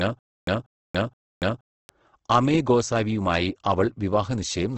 അമേ ഗോസാവിയുമായി അവൾ വിവാഹനിശ്ചയം